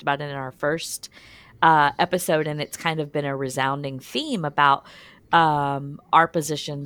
about it in our first uh, episode, and it's kind of been a resounding theme about um, our positions